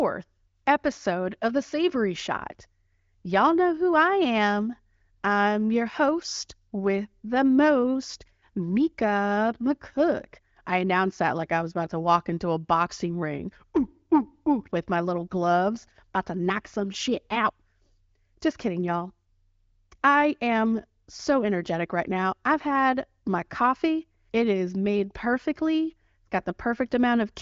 episode of The Savory Shot. Y'all know who I am. I'm your host with the most, Mica McCook. I announced that like I was about to walk into a boxing ring ooh, ooh, ooh, with my little gloves, about to knock some shit out. Just kidding, y'all. I am so energetic right now. I've had my coffee, it is made perfectly it's got the perfect amount of